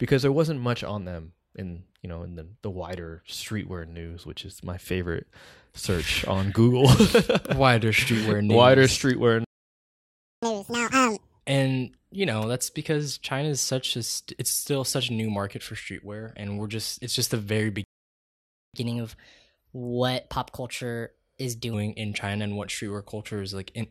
because there wasn't much on them in, you know, in the, the wider streetwear news, which is my favorite search on Google. wider streetwear news. Wider streetwear news. Now, um and you know, that's because China is such a st- it's still such a new market for streetwear and we're just it's just the very beginning of what pop culture is doing in China and what streetwear culture is like in